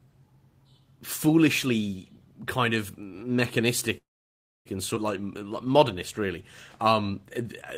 foolishly kind of mechanistic and sort like, modernist, really. Um, the